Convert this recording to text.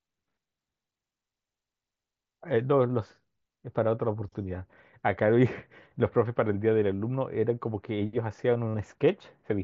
Eh, no, los, es para otra oportunidad. Acá vi- los profes para el Día del Alumno eran como que ellos hacían un sketch, se